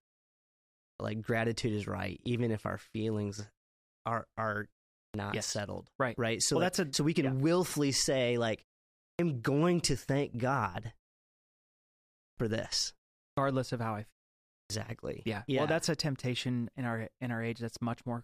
like gratitude is right, even if our feelings are are not yes. settled. Right. Right. So well, that's a, so we can yeah. willfully say like am going to thank God for this, regardless of how I feel. Exactly. Yeah. yeah. Well, that's a temptation in our in our age that's much more